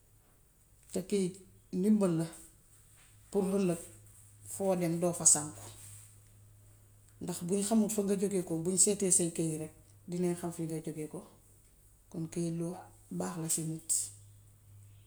te këyit ndimbal la pour ëllëg foo dem doo fa sànku ndax bu ñu xamut fa nga jugeekoo buñ seetee say këyit rekk dinañ xam fi nga jugeekoo. Kon këyit lu baax la si nit.